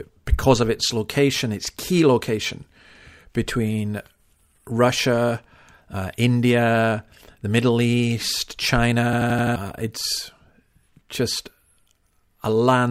because of its location, its key location between Russia, uh, India, the Middle East, China. Uh, it's just a land